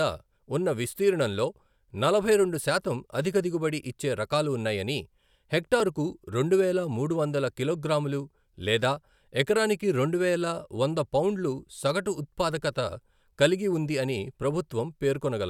ఉన్న విస్తీర్ణంలో నలభై రెండు శాతం అధిక దిగుబడి ఇచ్చే రకాలు ఉన్నాయని, హెక్టరుకు రెండు వేల మూడు వందలు కిలోగ్రాములు లేదా ఎకరానికి రెండువేల వంద పౌండులు సగటు ఉత్పాదకత కలిగి ఉంది అని ప్రభుత్వం పేర్కొనగలదు.